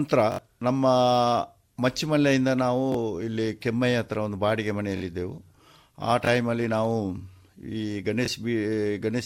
ನಂತರ ನಮ್ಮ ಮಚ್ಚಿಮಲ್ಲೆಯಿಂದ ನಾವು ಇಲ್ಲಿ ಕೆಮ್ಮಯ್ಯ ಹತ್ರ ಒಂದು ಬಾಡಿಗೆ ಮನೆಯಲ್ಲಿದ್ದೆವು ಆ ಟೈಮಲ್ಲಿ ನಾವು ಈ ಗಣೇಶ್ ಬಿ ಗಣೇಶ್